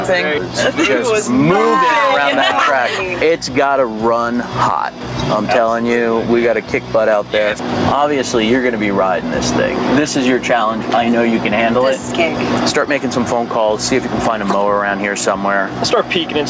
thing? Just moving around that track. It's got to run hot. I'm telling you, we got to kick butt out there. Obviously, you're going to be riding this thing. This is your challenge. I know you can handle this it. This kick start making some phone calls, see if you can find a mower around here somewhere. I'll start peeking in